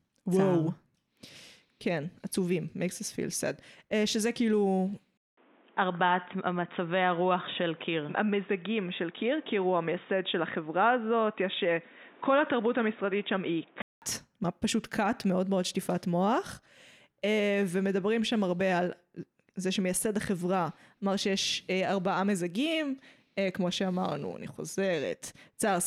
וואו. כן, עצובים, makes us feel sad. Uh, שזה כאילו... ארבעת מצבי הרוח של קיר. המזגים של קיר, קיר הוא המייסד של החברה הזאת, יש... אה, כל התרבות המשרדית שם היא כת, פשוט כת, מאוד מאוד שטיפת מוח, Uh, ומדברים שם הרבה על זה שמייסד החברה, אמר שיש uh, ארבעה מזגים, uh, כמו שאמרנו, אני חוזרת, צער,